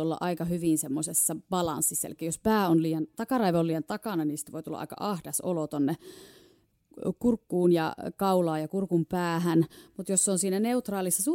olla aika hyvin semmoisessa balanssissa. Eli jos pää on liian, takaraivo on liian takana, niin sitten voi tulla aika ahdas olo tonne kurkkuun ja kaulaa ja kurkun päähän. Mutta jos se on siinä neutraalissa